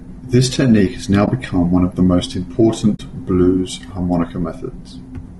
This technique has now become one of the most important blues harmonica methods.